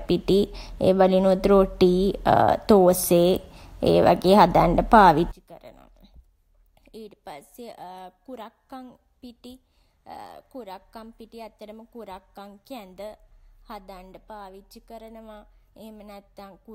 පිටි. ඒ වලිනුත් රොටි තෝසේ ඒ වගේ හදන්න පාවිච්චි කරනවා. ඊට පස්සේ <> කුරක්කන් පිටි කුරක්කන් පිටි ඇත්තටම කුරක්කන් කැඳ හදන්ඩ පාවිච්චි කරනවා. එහෙම නැත්තන්